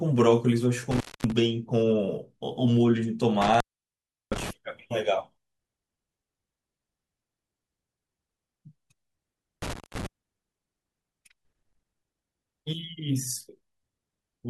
com brócolis. Eu acho que bem com o o molho de tomate. fica bem legal. Isso,